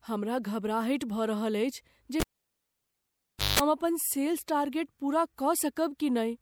हमरा घबराहटि भऽ रहल अछि जे हम अपन सेल्स टारगेट पूरा कऽ सकब कि नहि ।